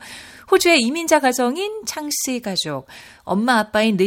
호주의 이민자 가정인 창씨 가족, 엄마 아빠인